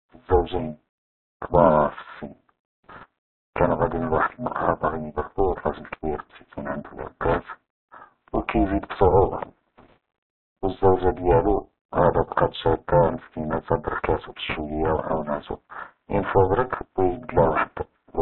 אלז’וג’ין כ’באר פ אלסן, כאן גאד’ין לוחד אלמקהא, באג’ין יברקו, ו אלר’ג’ל כ’באר מסיקין ענדהו אלע’כאז ו כיזיד ב סעובה, ו אלז’וג’ה דיאלו עאדה בקאת שדה מסקינה, תבר’קטו בשוווי ו ע’אונתו אין פווא ברק, ו יג’בד ליהא וחד